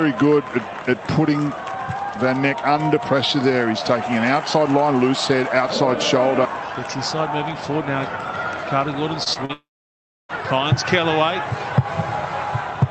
good at, at putting Van Neck under pressure there. He's taking an outside line, loose head, outside shoulder. Gets his side moving forward now. Carter Gordon swings finds Kellaway.